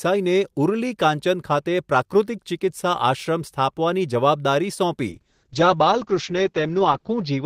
દેસાઈને ઉરલી કાંચન ખાતે પ્રાકૃતિક ચિકિત્સા આશ્રમ સ્થાપવાની જવાબદારી સોંપી, જ્યાં બાલકૃષ્ણે તેમનું આખું જીવન